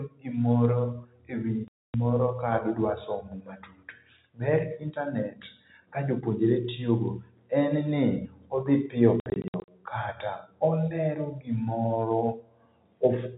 gimoro ewi gimoro ka gidwa somo matut. Ber internet ka jopuonjre tiyogo en ni odhi piyo piyo kata olero gimoro